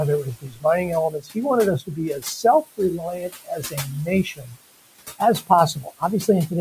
whether it was these mining elements. He wanted us to be as self reliant as a nation as possible. Obviously, in today's